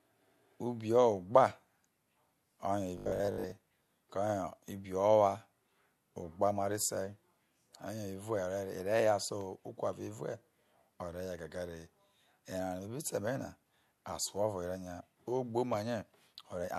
Ubi ogba oye whe re re koyeho ibi onwa ogba ma re su oye even eyae a re re e re yaso okuaveve o̱ re̱ ya gaga re ewareno me̱ be ta eme̱ ne̱ na aso ovo ere nya. Ogbo omane o̱